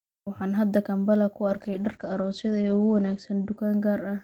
Waxaan hadda Kampala ku arkay dharka aroosyada ee ugu wanaagsan dukaan gaar ah.